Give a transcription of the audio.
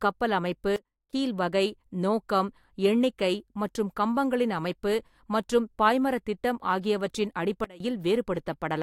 கப்பல் அமைப்பு, கீல் வகை, நோக்கம், எண்ணிக்கை மற்றும் கம்பங்களின் அமைப்பு மற்றும் பாய்மரத் திட்டம் ஆகியவற்றின் அடிப்படையில் வேறுபடுத்தப்படலாம்.